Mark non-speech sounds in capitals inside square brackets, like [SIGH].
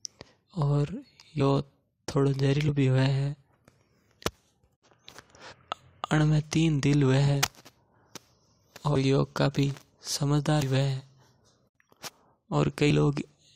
ओ थोडो जहरीलो भी हवे। [NOISE] गणा मानक अनाने खाणवा में काम में लेवे और अनमे तीन दिल हवे। अनमे दिमाग भी एक हुं ज्यादो हवे और ऐ